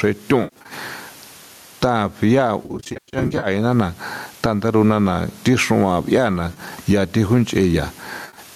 thon' ta b'ia uxexa ngia ina na tanda taruna thixroan b'iana yathi junch'e ya